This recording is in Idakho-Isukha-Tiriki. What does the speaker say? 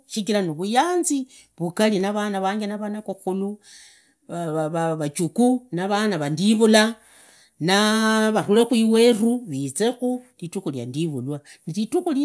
shichira nivuganzi vukhari na vana vanje narapukhulu, vajukhu na vana ndivula vavulekhu vavulekhu lweru rizekhu ridhikhu riandivulwa niridhikhu ridhikhu